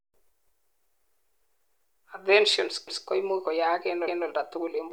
adhesions koimuch koyaak en oldatugul en